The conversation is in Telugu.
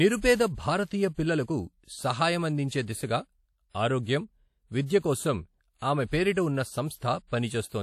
నిరుపేద భారతీయ పిల్లలకు సహాయం అందించే దిశగా ఆరోగ్యం, విద్య కోసం ఆమె పేరిట ఉన్న సంస్థ పనిచేస్తోంది.